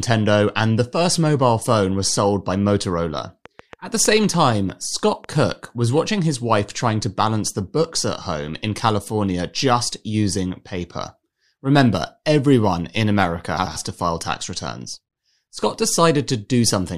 Nintendo and the first mobile phone was sold by Motorola. At the same time, Scott Cook was watching his wife trying to balance the books at home in California just using paper. Remember, everyone in America has to file tax returns. Scott decided to do something